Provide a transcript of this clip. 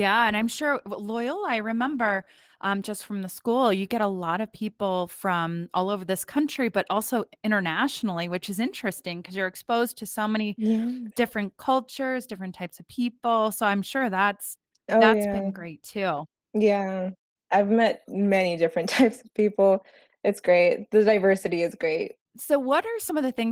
Yeah, and I'm sure Loyola, I remember um, just from the school, you get a lot of people from all over this country, but also internationally, which is interesting because you're exposed to so many yeah. different cultures, different types of people. So I'm sure that's oh, that's yeah. been great too. Yeah. I've met many different types of people. It's great. The diversity is great. So what are some of the things